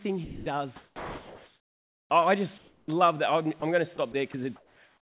he does prospers. Oh, I just love that. I'm, I'm going to stop there because it,